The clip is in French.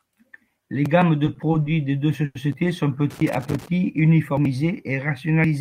Les gammes de produits des deux sociétés sont petit à petit uniformisées et rationalisées.